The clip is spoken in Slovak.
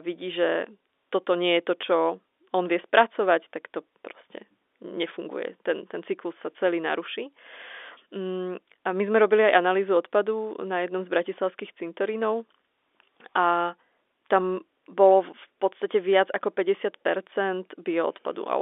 vidí, že toto nie je to, čo on vie spracovať, tak to proste nefunguje. Ten, ten cyklus sa celý naruší. Mm, a my sme robili aj analýzu odpadu na jednom z bratislavských cintorínov a tam bolo v podstate viac ako 50% bioodpadu, alebo